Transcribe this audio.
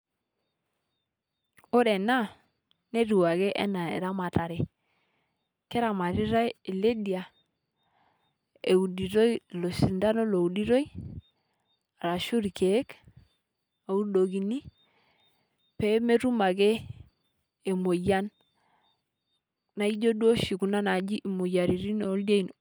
Ore ena netuake ana ramatare, keramatitai ale diaa audotoi losidaano luodutoi arashu lkiek loudokini pee mootuum ake emoyian. Naa ijoo doo ishii kuna najii moyaritiin e diien